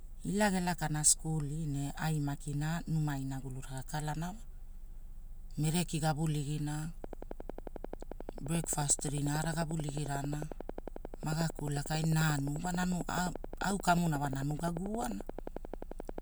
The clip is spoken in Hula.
Ila gelakana skuli ne ai maki numa unagulura gakalana wa, mereki gavuligina, brekfaast rinaara ga vuligina, maga kulakaina, noo au kamuna wa nanu gaguana.